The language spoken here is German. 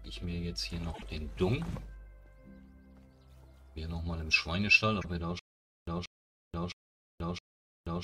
ich mir jetzt hier noch den Dung. Wir nochmal im Schweinestall, ob wir da auch